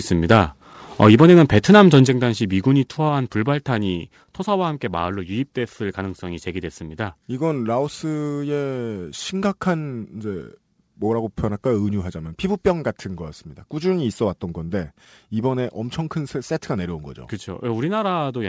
있습니다. 어, 이번에는 베트남 전쟁 당시 미군이 투하한 불발탄이 토사와 함께 마을로 유입됐을 가능성이 제기됐습니다. 이건 라오스의 심각한 이제 뭐라고 표현할까요? 은유하자면 피부병 같은 거였습니다. 꾸준히 있어 왔던 건데 이번에 엄청 큰 세트가 내려온 거죠. 그렇죠. 예, 우리나라도